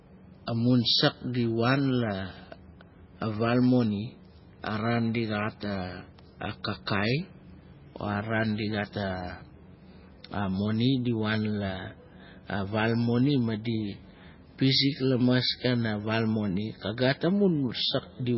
la vaal moni madi pizik lamaskana vaal moni. Ka gaat amun sak di